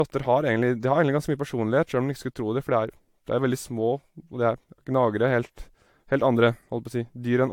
rotter, har egentlig de har egentlig ganske mye personlighet, sjøl om du ikke skulle tro det, for det er det er veldig små, og de er gnagere, helt helt andre, holdt på å si, dyr enn